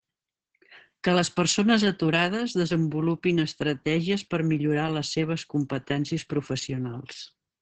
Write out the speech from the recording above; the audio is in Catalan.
Que les persones aturades desenvolupin estratègies per millorar les seves competències professionals.